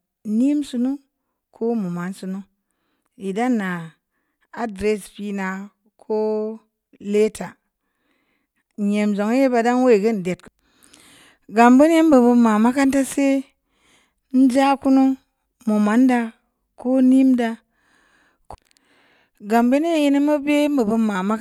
nib sunu ko’ muma sunu yedan na address pina ko'oꞌ letter yam zo’ ye'ba yen gan dep gam buni bagə ma makaranta si nja kunu mu man da’ ko nim da’ gam binu’ mo’ bu’ beni mu bam ma